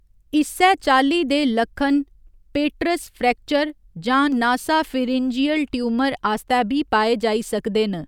इस्सै चाल्ली दे लक्खन पेट्रस फ्रैक्चर जां नासाफिरिन्जियल ट्यूमर आस्तै बी पाए जाई सकदे न।